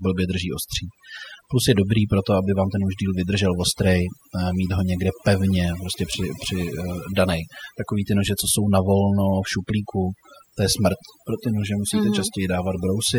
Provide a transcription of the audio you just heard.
blbě drží ostří. Plus je dobrý pro to, aby vám ten už díl vydržel ostrej, eh, mít ho někde pevně, prostě při, při uh, danej. Takový ty nože, co jsou na volno v šuplíku, to je smrt. Pro ty nože musíte mm-hmm. častěji dávat brousit.